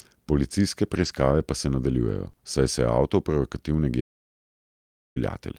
Policijske preiskave pa se nadaljujejo, saj se je avtor provokativne pošiljatelj.